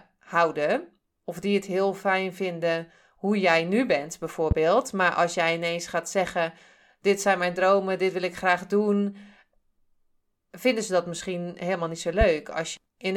houden, of die het heel fijn vinden hoe jij nu bent, bijvoorbeeld. Maar als jij ineens gaat zeggen: Dit zijn mijn dromen, dit wil ik graag doen. Vinden ze dat misschien helemaal niet zo leuk. Als je